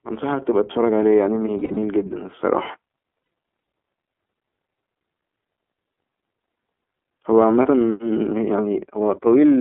انصحك تبقى تتفرج عليه انمي جميل جدا الصراحة هو عامة يعني هو طويل